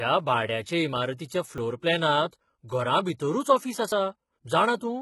ह्या भाड्याचे इमारतीच्या फ्लोर प्लानांत घरांभितरूच ऑफिस आसा, जाणा तूं?